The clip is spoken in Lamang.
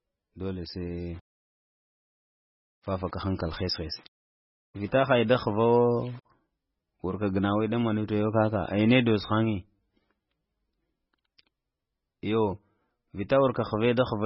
dole se i, dafaka hankal hes, hesei vita hai nda hvawo, wurka ganau nda manu ta kakā aya no doz hānyi ayo vita wurka vtvayo